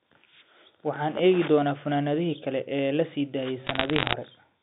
Waxaan eegi doonaa funaanadaha kale ee la sii daayay sanadihii hore.